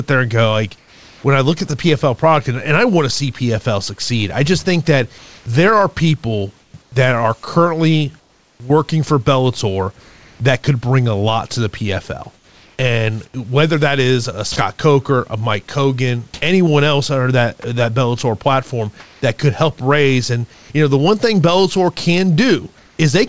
there and go like, when I look at the PFL product, and, and I want to see PFL succeed. I just think that there are people that are currently working for Bellator that could bring a lot to the PFL. And whether that is a Scott Coker, a Mike Kogan, anyone else under that that Bellator platform that could help raise, and you know the one thing Bellator can do is they